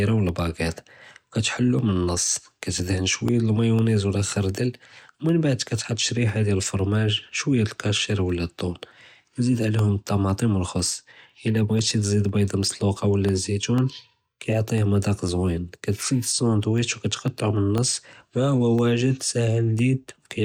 וְאֶלְבַּאקַּאת, כּתְחַלּוּ מִן אלנֶּס, כּתְדַהְּנ שְׁוִיָה דִיאַל אלמַאיונֶז וּלָא חַרְדַּל, וּמִנְבַּעְד כּתְחַט שְׁרִיחָה דִיאַל אלפַרְמַאג, שְׁוִיָה דִיאַל אלכַּאשִׁיר וּלָא אֶלְטּוֹן, זִיד עֻלֵיהּוּם אֶלְטַּמָּאטְם וְאֶלְחַס, יְלָא בְּغִיתִי תְּזִיד בֵּידָה מְסְלוּקָה וּלָא זַיִתוּן כּיַעְטִיה מְדַאק צוּוִין, כּתְסֶדּ אֶלסּוֹנדְווִישׁ וּכּתַקְּטַעּוּ מִן אלנֶּס, וְהָא הוּא וָאגְ'ד סָאהֶל לְדִיד